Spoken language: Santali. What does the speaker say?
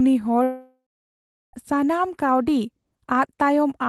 ᱩᱱᱤ ᱦᱚᱲ ᱥᱟᱱᱟᱢ ᱠᱟᱹᱣᱰᱤ ᱟᱫ ᱛᱟᱭᱚᱢ